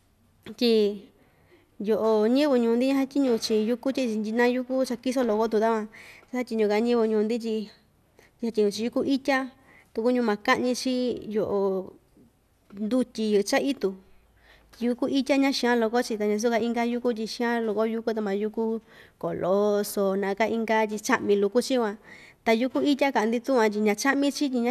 tyi yo'o ñɨvɨ ñuu‑ndi ñasatyiñu yúku tyi'i‑chi na yuku cha‑kiso loko‑tun takuan ña‑chatyiñu‑ka ñɨvɨ ñuu‑ndi tyi tyi chatyiñu‑chi yúku itya tu kuñu maka'ñi‑chi yo'o ndutyi yɨ'ɨ cha'a ityi yúku itya ña‑xaan loko‑chi ta ñasu‑ka inka yúku tyi xaan loko yúku ta ma yúku coloso na‑ka inka tyi cha'mi luku‑chi van ta yúku itya ka'a‑ndi tu'un va tyi ñacha'mi‑chi tyi